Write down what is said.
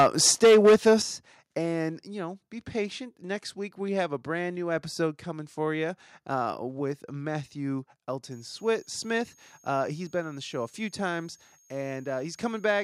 uh, stay with us and you know be patient next week we have a brand new episode coming for you uh, with matthew elton smith uh, he's been on the show a few times and uh, he's coming back.